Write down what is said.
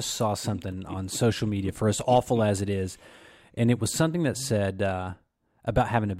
saw something on social media for as awful as it is, and it was something that said uh, about having a